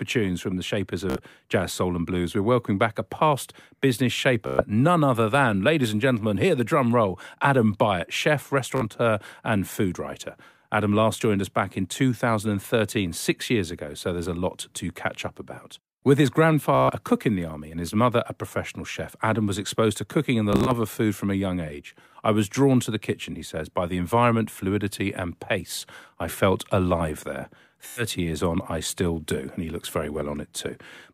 tunes from the shapers of jazz, soul, and blues, we're welcoming back a past business shaper, none other than, ladies and gentlemen, hear the drum roll, Adam Byatt, chef, restaurateur, and food writer. Adam last joined us back in 2013, six years ago, so there's a lot to catch up about. With his grandfather a cook in the army and his mother a professional chef, Adam was exposed to cooking and the love of food from a young age. I was drawn to the kitchen, he says, by the environment, fluidity, and pace. I felt alive there. 30 years on, I still do, and he looks very well on it too.